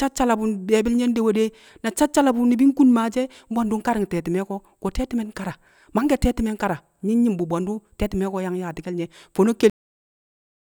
sassalab wu̱ be̱e̱bi̱l nye̱ ndewe de, na sassalab wu̱ ni̱bi̱ nku, maashi̱ e̱. Mbwe̱ndu̱ nkari̱ng te̱ti̱me̱ ko̱, te̱ti̱me̱ nkara, mangke̱ te̱ti̱me̱ nkara nyi̱ nyi̱m bu̱ bwe̱ndu̱ te̱ti̱me̱ ko̱ yang yaati̱ke̱l nye̱. Fo̱no̱ kelil Yamba